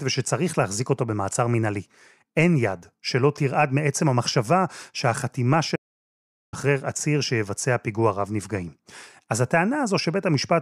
ושצריך להחזיק אותו במעצר מינהלי. אין יד שלא תרעד מעצם המחשבה שהחתימה שלה תשחרר עציר שיבצע פיגוע רב נפגעים. אז הטענה הזו שבית המשפט